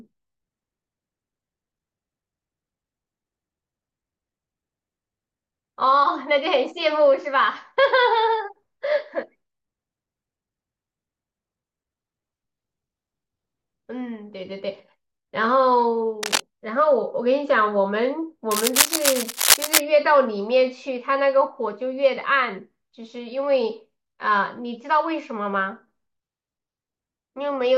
哦，那就很羡慕是吧？嗯，对对对，然后，然后我我跟你讲，我们我们就是就是越到里面去，它那个火就越的暗，就是因为啊、你知道为什么吗？因为没有